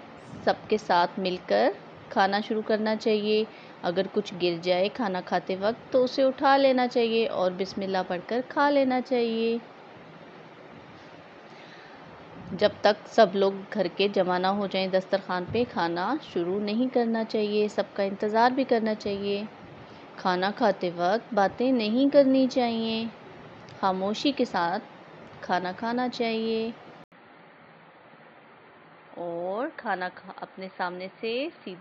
सबके साथ मिलकर खाना शुरू करना चाहिए अगर कुछ गिर जाए खाना खाते वक्त तो उसे उठा लेना चाहिए और बिस्मिल्लाह पढ़कर खा लेना चाहिए जब तक सब लोग घर के जमाना हो जाएं दस्तरखान पे खाना शुरू नहीं करना चाहिए सबका इंतज़ार भी करना चाहिए खाना खाते वक्त बातें नहीं करनी चाहिए खामोशी के साथ खाना खाना चाहिए और खाना खा अपने सामने से सीधे